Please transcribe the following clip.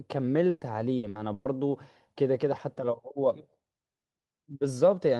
كملت عليه ما انا برضو كده كده حتى لو هو بالظبط يعني